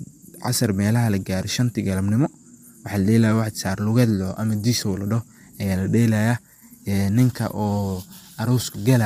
shanti galabnimo lagaaro waxaay delayaan wax saar lugeed ladoho, ninka arooska